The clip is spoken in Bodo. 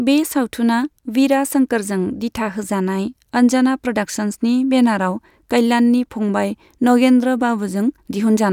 बे सावथुना वीरा शंकरजों दिथा होजानाय अंजना प्र'डाक्शन्सनि बेनाराव कल्याणनि फंबाय नगेन्द्र बाबूजों दिहुनजानायमोन।